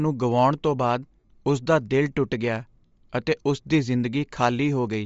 ਨੂੰ ਗੁਆਉਣ ਤੋਂ ਬਾਅਦ, ਉਸ ਦਾ ਦਿਲ ਟੁੱਟ ਗਿਆ ਅਤੇ ਉਸ ਦੀ ਜ਼ਿੰਦਗੀ ਖ਼ਾਲੀ ਹੋ ਗਈ।